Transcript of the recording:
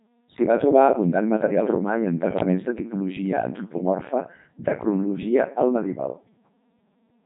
S'hi va trobar abundant material romà i enterraments de tipologia antropomorfa de cronologia altmedieval.